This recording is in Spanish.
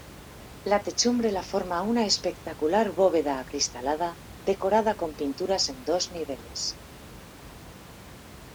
La techumbre la forma una espectacular bóveda acristalada, decorada con pinturas en dos niveles.